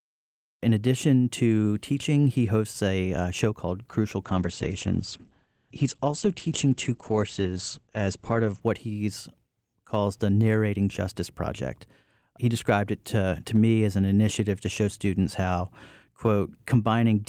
In addition to teaching, he hosts a uh, show called Crucial Conversations. He's also teaching two courses as part of what he calls the Narrating Justice Project. He described it to, to me as an initiative to show students how, quote, combining